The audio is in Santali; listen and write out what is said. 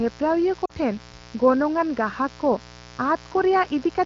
ᱦᱮᱯᱨᱟᱣᱤᱭᱟᱹ ᱠᱚᱴᱷᱮᱱ ᱜᱚᱱᱚᱝᱼᱟᱱ ᱜᱟᱦᱟᱠ ᱠᱚ ᱟᱫᱽᱼᱠᱚ ᱨᱮᱭᱟᱜ ᱤᱫᱤ ᱠᱟᱛᱮ